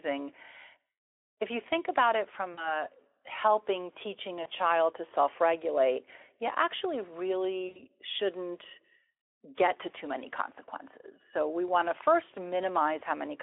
using, if you think about it from a helping teaching a child to self regulate, you actually really shouldn't get to too many consequences. So we want to first minimize how many